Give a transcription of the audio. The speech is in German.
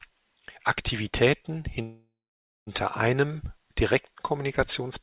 Aktivitäten hinter einem direkten Kommunikationspartner